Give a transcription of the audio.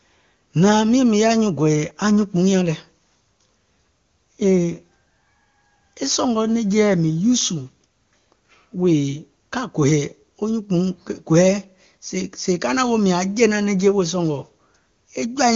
nȧȧŋ miȧŋ mìŋ yaȧ wo nyuùŋ gɔ̀ɔ̀yɛ̀ anyùunkpùuŋ nyȧŋ lɛ, èèè, e sɔ̀ngɔ̀ nɛ̀ŋjeɛ̀ mìŋ uusù wèè ka gɔ̀ɔ̀yɛ̀ wo nyuùnkpùuŋ ke gɔɛɛ, sèè ka naȧŋ woò mìȧŋ aŋ jè nɛ̀ŋje sɔ̀ngɔ̀ e jɔ̀ȧ